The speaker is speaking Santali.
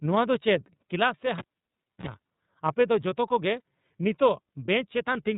ᱱᱚᱣᱟ ᱫᱚ ᱪᱮᱫ ᱠᱞᱟᱥ ᱥᱮ ᱠᱟᱱᱟ ? ᱟᱯᱮ ᱫᱚ ᱡᱚᱛᱚ ᱠᱚᱜᱮ ᱱᱤᱛᱚᱜ ᱵᱮᱧᱪ ᱪᱮᱛᱟᱱ ᱛᱮᱸᱜᱚᱱ